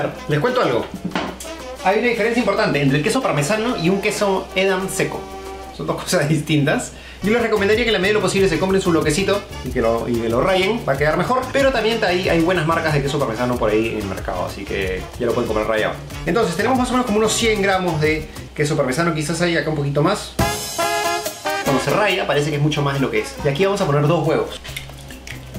ver, les cuento algo. Hay una diferencia importante entre el queso parmesano y un queso Edam seco. Son dos cosas distintas. Yo les recomendaría que en la medida de lo posible se compren su bloquecito y que lo, rayen, va quedar mejor. Pero también hay, hay buenas marcas de queso parmesano por ahí en el mercado, así que ya lo pueden comer rayado. Entonces, tenemos más o menos como unos 100 gramos de queso parmesano, quizás hay acá un poquito más. Cuando se raya parece que es mucho más de lo que es. Y aquí vamos a poner dos huevos.